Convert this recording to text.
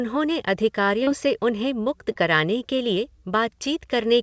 उन्होंने अधिकारियों से उन्हें मुक्त कराने के लिए बातचीत करने